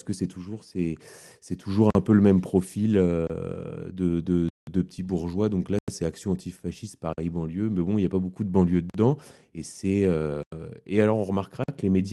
que c'est toujours, c'est toujours un peu le même profil de, de, petits bourgeois. Donc là, c'est Action antifasciste Paris-Banlieue, mais bon, il n'y a pas beaucoup de banlieue dedans. Et, c'est et alors, on remarquera que les médias